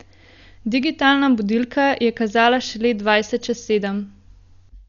Digitalna budilka je kazala šele dvajset čez sedem.